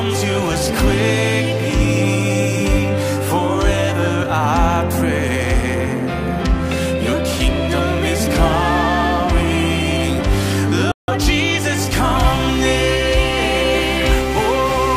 to us quickly.